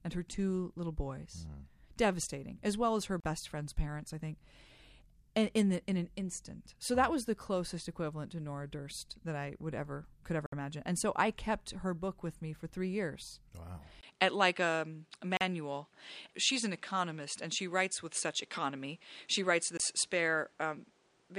and her two little boys. Mm. Devastating, as well as her best friend's parents, I think in, in the in an instant. So that was the closest equivalent to Nora Durst that I would ever could ever imagine. And so I kept her book with me for three years. Wow. At like a, um, a manual, she's an economist and she writes with such economy. She writes this spare, um,